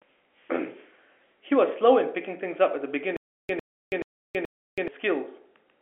he was slow in picking things up at the beginning his skills